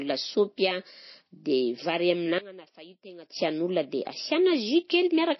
lasopy a, dia vary amin'agnana fa io tegna tian'ny olona dia asiana jus kely miaraka